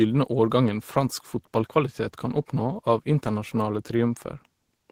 gylne årgangen fransk fotballkvalitet kan oppnå av internasjonale triumfer.